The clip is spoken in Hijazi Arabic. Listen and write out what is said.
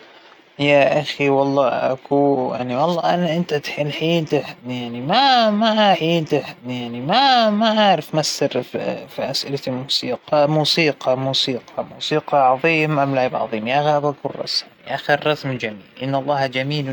بحب الرسم لكنى موهوبة فيه كيف ما بدى يانى، لانى مرة رسمى حلو بجد حلو، لكن أعتقد أن هاى الموهبة لكن ما بحب الرسم، وكذلك ما بفهم بالموسيقى، فاتر راح أختارالرسم بما إنى شاطرة